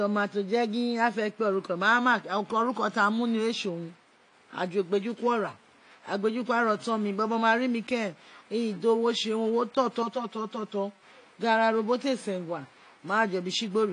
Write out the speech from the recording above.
oma to fe gin aa fe iqse oruko mai a ma onuko ki oruko ti a mu mi ee tse owun a gbe ju kiri ora agha gbe ju kuri ara oton mi bobo ma ri minkeren do wo tse wun o wo toto to to gha ra ro bin o te sengha mai aghan je bi tsi gbe